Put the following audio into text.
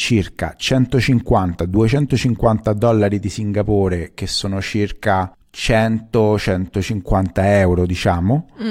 circa 150-250 dollari di Singapore, che sono circa 100-150 euro, diciamo,